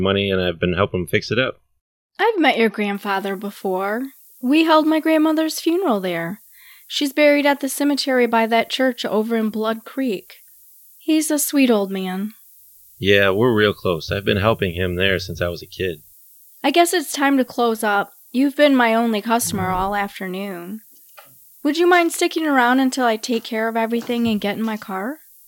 money and I've been helping fix it up. I've met your grandfather before. We held my grandmother's funeral there. She's buried at the cemetery by that church over in Blood Creek. He's a sweet old man. Yeah, we're real close. I've been helping him there since I was a kid. I guess it's time to close up. You've been my only customer all afternoon. Would you mind sticking around until I take care of everything and get in my car?